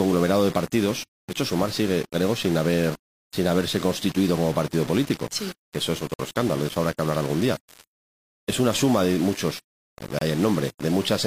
conglomerado de partidos. De hecho, Sumar sigue, creo, sin haber sin haberse constituido como partido político, que eso es otro escándalo, de eso habrá que hablar algún día. Es una suma de muchos, de ahí el nombre, de muchas